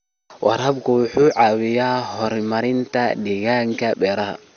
Waraabka wuxuu caawiyaa horumarinta deegaanka beeraha.